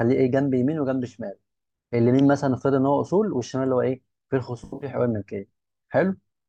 نخليه ايه جنب يمين وجنب شمال اليمين مثلا نفترض ان هو اصول والشمال اللي هو ايه في الخصوم وفي حقوق الملكيه حلو